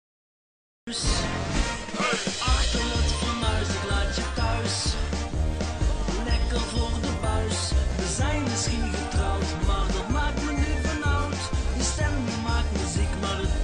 thuis. Hey.